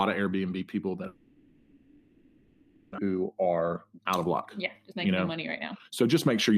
of Airbnb people that who are out of luck. Yeah, just making you know? money right now. So just make sure you